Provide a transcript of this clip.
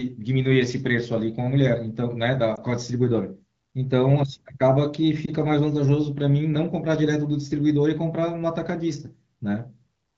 diminuir esse preço ali com a mulher, então, né, da, com a distribuidora. Então, assim, acaba que fica mais vantajoso para mim não comprar direto do distribuidor e comprar no atacadista, né?